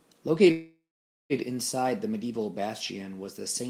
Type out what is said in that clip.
Located inside the medieval bastion was the Saint